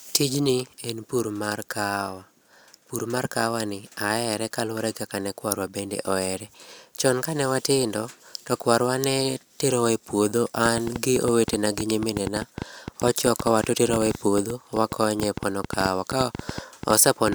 Tijni en pur mar kahawa. Pur mar kahawani ahere kaluwore gi kaka ne kwarwa bende ohere. Chon kane watindo to kwarwa ne terowa epuodho, an gi owetena gi nyiminena, ochokowa to oterowa epuodho e puodho to wakonye pono kahawa. Kane osepono